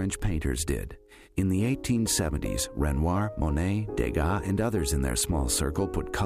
French painters did. In the 1870s, Renoir, Monet, Degas, and others in their small circle put color